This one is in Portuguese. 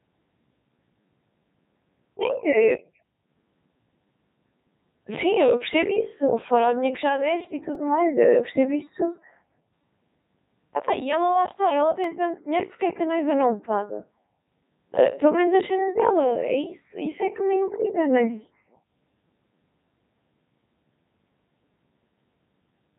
É, Sim, eu percebo isso, fora o dinheiro que já deste e tudo mais, eu, eu percebo isso tudo. Ah pá, e ela lá está, ela tem tanto dinheiro, porque é que a noiva não paga? Ah, pelo menos as cenas dela, é isso, isso é que me intriga, não é?